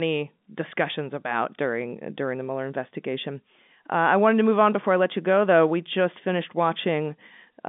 many discussions about during during the Mueller investigation. Uh, I wanted to move on before I let you go, though. We just finished watching